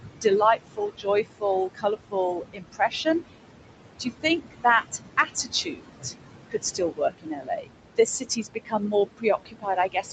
delightful, joyful, colourful impression. Do you think that attitude could still work in LA? This city's become more preoccupied, I guess, with